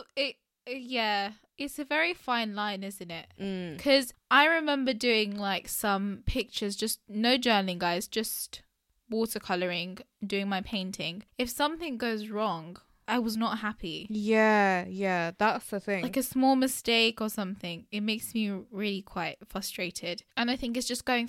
it yeah it's a very fine line isn't it because mm. i remember doing like some pictures just no journaling guys just watercoloring doing my painting if something goes wrong I was not happy. Yeah, yeah, that's the thing. Like a small mistake or something, it makes me really quite frustrated. And I think it's just going